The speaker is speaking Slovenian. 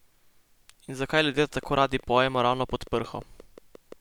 In zakaj ljudje tako radi pojemo ravno pod prho?